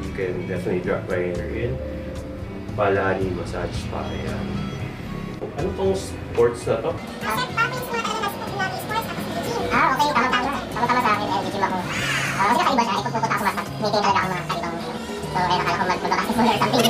you can definitely drop by here in Palani Massage Spa. Yan. Ano pong sports na to? Uh, sir, para po yun sa mga talagang lagi sports, tapos nag-gym. Ah, okay. Tama-tama. Tama-tama sa akin. Eh, nag-gym ako. Uh, kasi kakaiba siya. Eh, pag pupunta ako sa mga staff, tumitingin talaga ang mga kakaibang ano. So, eh, nakala ko mag magbabasketball or something din